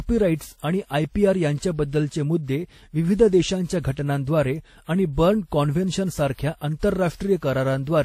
copyrights आणि IPR यांच्याबद्दलचॆ मुद्दे विविध देशांच्या घटनांद्वारे आणि बर्न कॉन्व्हेन्शन सारख्या आंतरराष्ट्रीय करारांद्वारे